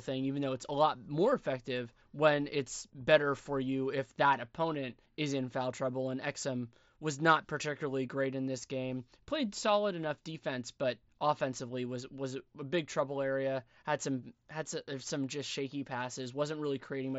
thing, even though it's a lot more effective when it's better for you if that opponent is in foul trouble. And Exum was not particularly great in this game. Played solid enough defense, but offensively was was a big trouble area. Had some had some just shaky passes. Wasn't really creating much